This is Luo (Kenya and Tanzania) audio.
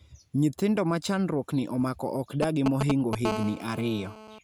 nyithindo ma chandruok ni omako ok dagi mohingo higni ariyo